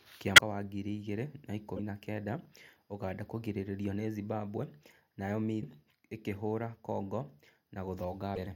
Kĩama wa ngiri igĩrĩ na ikũmi na kenda: ũganda kũgirĩrĩrio nĩ Zibwemba, nayo mithiri ikĩhũra Kongo na gũthonga mbere